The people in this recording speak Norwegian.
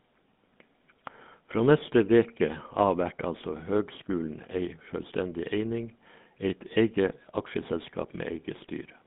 Frå neste veke av vert altså høgskulen ei sjølvstendig eining, eit eige aksjeselskap med eige styre.